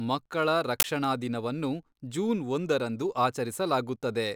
ಮಕ್ಕಳ ರಕ್ಷಣಾ ದಿನವನ್ನು ಜೂನ್ ಒಂದರಂದು ಆಚರಿಸಲಾಗುತ್ತದೆ.